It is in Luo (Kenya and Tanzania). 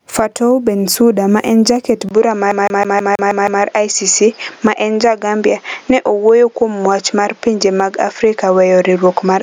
Fatou Bensouda, ma en jaket bura mar ICC, ma en ja Gambia, ne owuoyo kuom wach mar pinje mag Afrika weyo riwruok mar ICC.